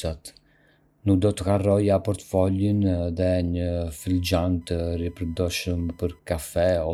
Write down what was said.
Kjiçësat. Nuk do të harroja portofolin dhe një filxhan të ripërdorshëm për kafe